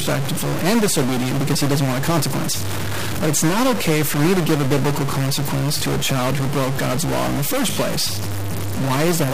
disrespectful, and disobedient because he doesn't want a consequence. But it's not okay for me to give a biblical consequence to a child who broke God's law in the first place. Why is that